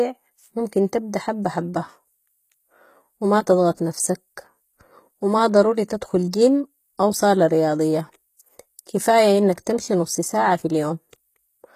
ممكن تبدا حبة حبة وما تضغط نفسك وماضروري تدخل جيم او صالة رياضية كفاية انك تمشي نص ساعة في اليوم